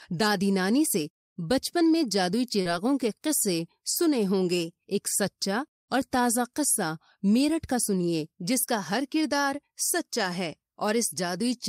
दादी नानी से बचपन में जादुई चिरागों के किस्से सुने होंगे एक सच्चा और ताज़ा किस्सा मेरठ का सुनिए जिसका हर किरदार सच्चा है और इस जादुई